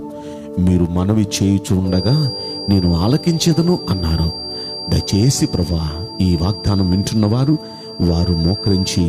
మీరు మనవి చేయుచుండగా నేను ఆలకించేదను అన్నారు దయచేసి ప్రభా ఈ వాగ్దానం వింటున్నవారు వారు మోకరించి